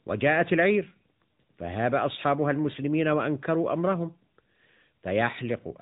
وجاءت العير فهاب أصحابها المسلمين وأنكروا أمرهم فيحلق